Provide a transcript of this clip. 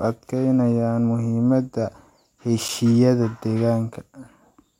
adkaynayaan muhiimadda heshiisyada deegaanka.